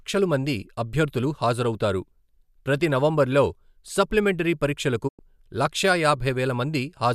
లక్షలు మంది అభ్యర్థులు హాజరవుతారు, ప్రతి నవంబర్లో సప్లిమెంటరీ పరీక్షలకు లక్షా యాభై వేల మంది